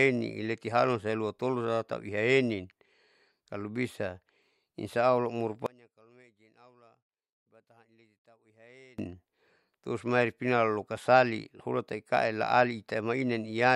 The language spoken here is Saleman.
iaening letihalun sailuatolo tahu ihaenin kalobisa insaya allah umur panjang kalomeiti allah batahan nitau ihaen terus mai nipina lokasali hula taali taitai laali mainana niali